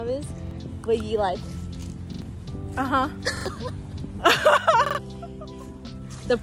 dramas where you like, uh huh. the